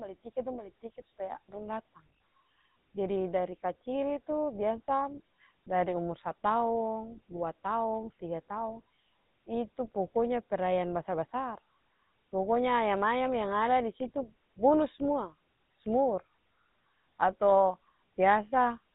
bali tiket dong bali tiket supaya dong datang. Jadi dari kacil itu biasa dari umur sataong, dua taong, tiga taong, itu pokonya perayaan basar-basar, pokonya ayam-ayam yang ada disitu bunu smua, smur atau biasa